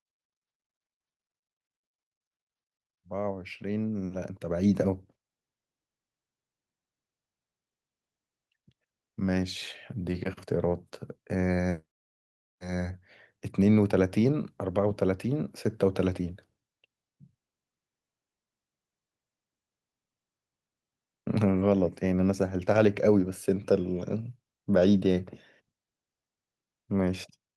24 لا انت بعيد أوي ماشي اديك اختيارات آه، آه، 32 34 36 غلط يعني انا سهلتها عليك قوي بس انت ال... بعيد يعني ماشي